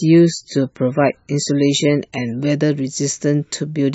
used to provide insulation and weather resistance to buildings